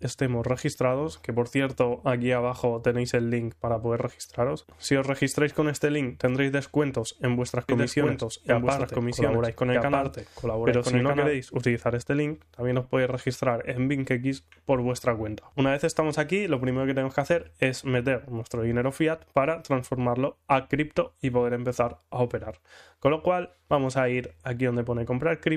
estemos registrados, que por cierto aquí abajo tenéis el link para poder registraros, si os registráis con este link tendréis descuentos en vuestras comisiones y aparte colaboráis con el canal, pero si no queréis utilizar este link, también os podéis registrar en BinkX por vuestra cuenta. Una vez estamos aquí, lo primero que tenemos que hacer es meter nuestro dinero fiat para transformarlo a cripto y poder empezar a operar. Con lo cual, vamos a ir aquí donde pone comprar